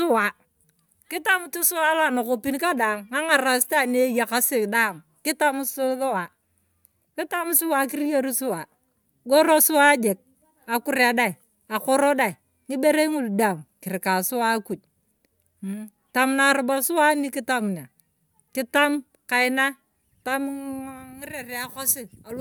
suwa, kitamut sawa anakopin kadaang ng'ang'arasitia na eyakasi daani kitamusu suwa. kitamut suwa kirior suwa kigoro suwa jik. akure dai. akoro dai. ngiberei ng'ulu sdaang kirika suwa akuj mm kitamunai robo suwa anikitamunia. kitam kaina. kitaamunu ng'irerea kosi